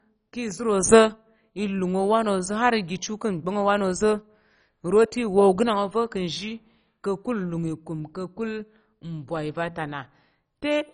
ka̱ izər oza̱ i lung owan oza̱ har iga chu ka̱ bang owan oza̱ nro te iwa ogənang oza̱ ka̱ nzhi ka̱kul nlung i kung kakul mbwai va̱ta na te